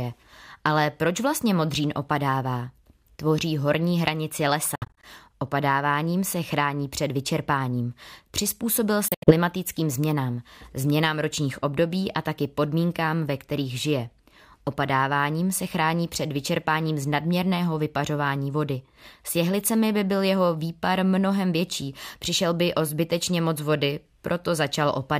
Ale proč vlastně modřín opadává? Tvoří horní hranici lesa. Opadáváním se chrání před vyčerpáním. Přizpůsobil se klimatickým změnám, změnám ročních období a taky podmínkám, ve kterých žije. Opadáváním se chrání před vyčerpáním z nadměrného vypařování vody. S jehlicemi by byl jeho výpar mnohem větší, přišel by o zbytečně moc vody, proto začal